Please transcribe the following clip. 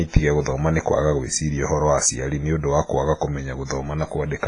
itige gũthoma nĩ kwaga gwĩciria ũhoro wa aciari nĩ ũndũ wa kwaga kũmenya gũthoma na kwandĩka.